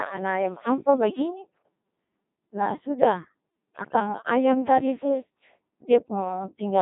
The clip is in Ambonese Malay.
ana ayam ampa bagini, laa sudah! Akang ayam tadi tu dia pung tinggal